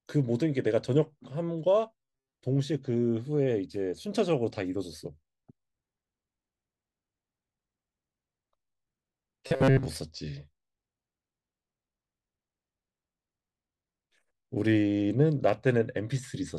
그 모든 게 내가 전역함과 동시에 그 후에 이제 순차적으로 다 이루어졌어. 태블릿 못 썼지. 우리는 나 때는 MP3